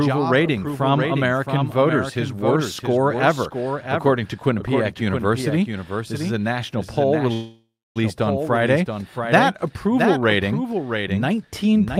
job approval rating from American voters, his worst score ever, according to Quinnipiac University. This is a national poll released on Friday. That approval rating 19